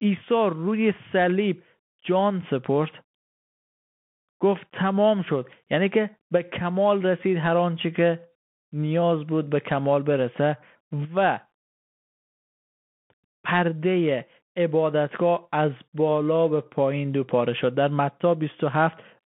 عیسی روی صلیب جان سپرد گفت تمام شد یعنی که به کمال رسید هر آنچه که نیاز بود به کمال برسه و پرده عبادتگاه از بالا به پایین دو پاره شد در متا 27